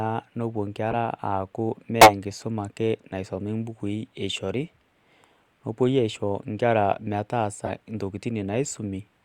naa nemupi inkera aaku meenkisuma ake naisomi imbukui eeishori nepuoi aaisho inkera intokitin naisumi